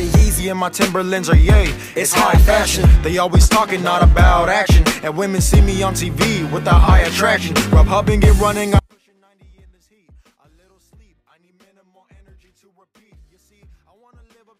Yeezy and my Timberlands are yay. It's high fashion, they always talking, not about action. And women see me on TV with a high attraction. Rub hub and get running, I'm